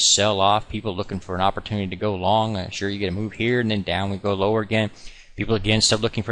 sell off people looking for an opportunity to go long. Uh, sure, you get a move here and then down we go lower again. People again still looking for